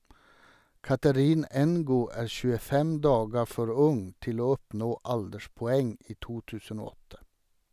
Catherine Ngo er 25 dager for ung til å oppnå alderspoeng i 2008.